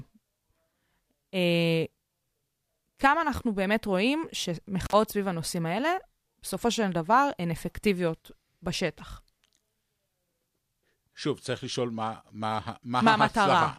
אה, כמה אנחנו באמת רואים שמחאות סביב הנושאים האלה, בסופו של דבר, הן אפקטיביות בשטח? שוב, צריך לשאול מה, מה, מה, מה ההצלחה. מטרה?